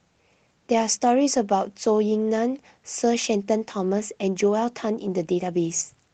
there are stories about Zhou Ying Nan Sir Shenton Thomas and Joel Tan in the database